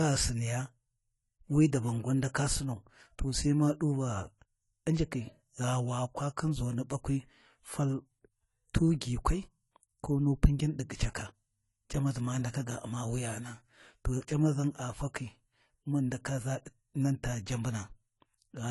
baghi Siniya wi davan gwan ndaka Sinawu to sai ma ɗu va unjikhi gha wa kwa khin ʒuna ɓakwi fal tu gikwai ko nu pingin ɗi gyacaka, C’amazi ma ndaka ga U’ma wuyana, to C’amaʒan a fakhi mun ghi ndaka ʒa ɗi nan ta Jambuna, gha